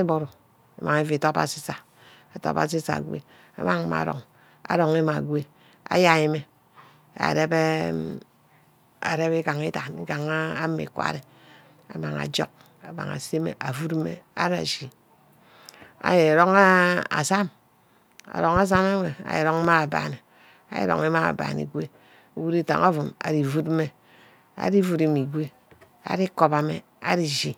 îburu. ímang evu edop aziza agwe amang mme arong. arong mme agwe mme arep mmeee. arep egaha idan. îgaha ame îkwari amang íjug amang asameh auut mme ari echi. ari irong asamp. arong a'samp ewe arong mme abani. ari rong mme abanni ígwe. ígu idangha ovut a vut mme ari evut mme igo ari ukumame ari echi,